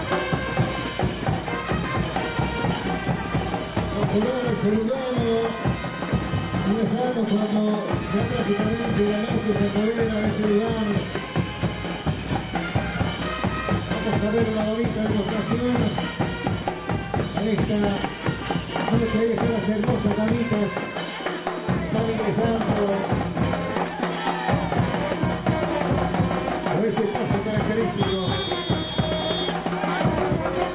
cuando prácticamente la noche se apodera de este lugar vamos a ver la bonita demostración a esta noche de las hermosas camitas, están ingresando a ese paso característico